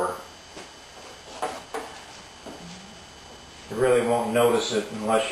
You really won't notice it unless